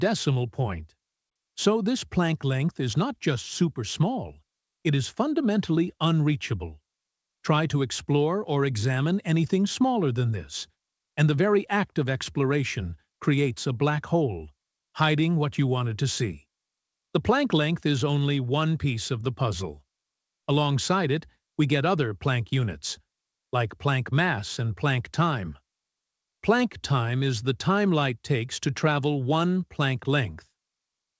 decimal point. So this Planck length is not just super small, it is fundamentally unreachable. Try to explore or examine anything smaller than this, and the very act of exploration creates a black hole, hiding what you wanted to see. The Planck length is only one piece of the puzzle. Alongside it, we get other Planck units, like Planck mass and Planck time. Planck time is the time light takes to travel one Planck length.